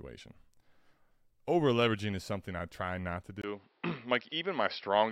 situation. Over leveraging is something I try not to do. like even my strongest